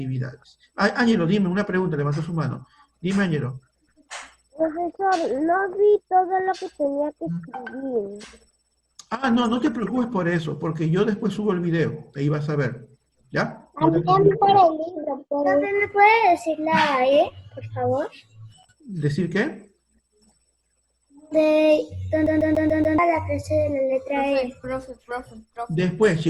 actividades. Ángelo, dime una pregunta, levanta su mano. Dime, Ángelo. Profesor, no vi todo lo que tenía que escribir. Ah, no, no te preocupes por eso, porque yo después subo el video, Te vas a ver. ¿Ya? A mí también por el libro. No me puede decir nada, ¿eh? Por favor. ¿Decir qué? donde, donde iba la frase la letra E. Después,